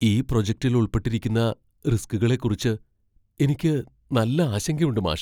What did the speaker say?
ഈ പ്രൊജക്റ്റിൽ ഉൾപ്പെട്ടിരിക്കുന്ന റിസ്കുകളെക്കുറിച്ച് എനിക്ക് നല്ല ആശങ്കയുണ്ട് മാഷേ.